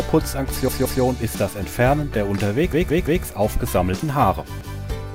Putzaktion ist das Entfernen der unterwegs aufgesammelten Haare.